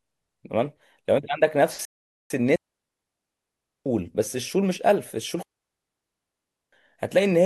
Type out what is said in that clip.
تمام لو أنت عندك نفس النسبة شول بس الشول مش 1000 الشول هتلاقي ان